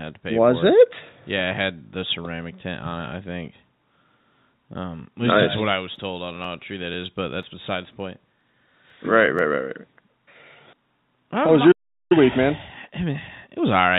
have to pay. Was it. it. Yeah, it had the ceramic tint on it. I think. Um, at least nice. that's what I was told. I don't know how true that is, but that's besides the point. Right, right, right, right. How was your week, man? it was all right, man.